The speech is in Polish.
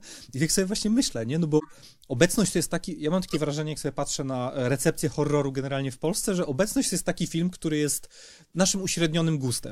I tak sobie właśnie myślę, nie? No bo obecność to jest taki, ja mam takie wrażenie, jak sobie patrzę na recepcję horroru generalnie w Polsce, że obecność to jest taki film, który jest naszym uśrednionym gustem,